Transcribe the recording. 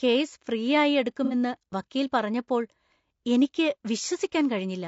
Case ഫ്രീയായി എടുക്കുമെന്ന് വക്കീൽ പറഞ്ഞപ്പോൾ എനിക്ക് വിശ്വസിക്കാൻ കഴിഞ്ഞില്ല.